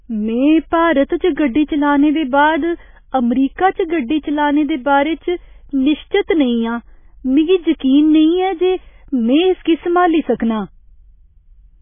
में भारत च गड्डी चलाने दे बाद अमरीका च गड्डी चलाने दे बारे च निश्चत नेईं आं। मिगी जकीन नेईं ऐ जे में इसगी सम्हाली सकनां।